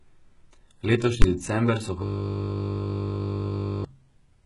Letošnji december so